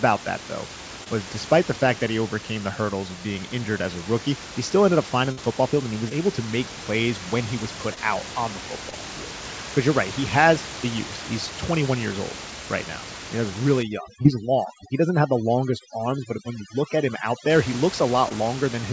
about that, though, was despite the fact that he overcame the hurdles of being injured as a rookie, he still ended up finding the football field and he was able to make plays when he was put out on the football field. Because you're right, he has the youth. He's 21 years old, right now. Like really young. He's long. Like he doesn't have the longest arms, but when you look at him out there, he looks a lot longer than his